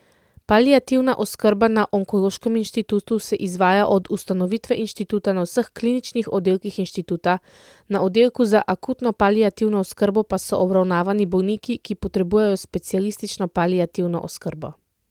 Paliativna oskrba na Onkološkem inštitutu se izvaja od ustanovitve inštituta na vseh kliničnih oddelkih inštituta, na oddelku za akutno paliativno oskrbo pa so obravnavani bolniki, ki potrebujejo specialistično paliativno oskrbo.